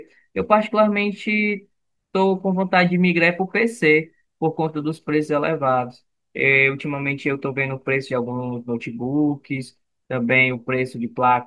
Eu particularmente estou com vontade de migrar para o PC por conta dos preços elevados. Eh, ultimamente eu estou vendo o preço de alguns notebooks também o preço de